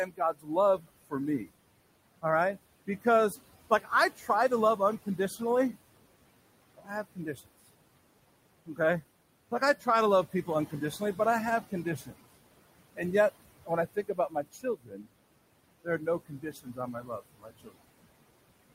God's love for me. All right? Because, like, I try to love unconditionally but I have conditions. Okay? Like, I try to love people unconditionally, but I have conditions. And yet, when I think about my children, there are no conditions on my love for my children.